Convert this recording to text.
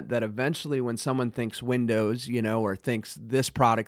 that eventually when someone thinks Windows, you know, or thinks this product,